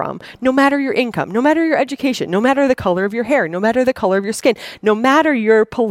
from, no matter your income, no matter your education, no matter the color of your hair, no matter the color of your skin, no matter your